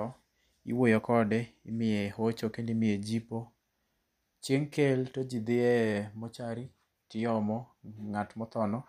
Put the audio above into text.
Iwuoyo kode, imiye hocho kendo imiye jipo. Cheng' kel to ji dhi e mortuary tiomo ng'at mothono